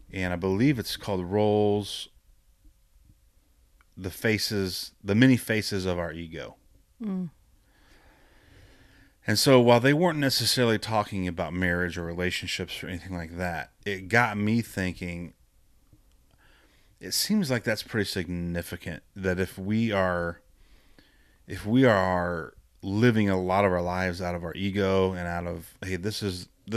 and I believe it's called Roles the faces, the many faces of our ego. Mm. And so while they weren't necessarily talking about marriage or relationships or anything like that, it got me thinking it seems like that's pretty significant that if we are if we are living a lot of our lives out of our ego and out of hey this is